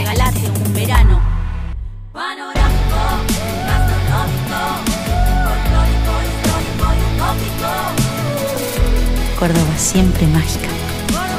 Regalate un verano. Panorámico, gastronómico, Córdoba siempre mágica. Córdoba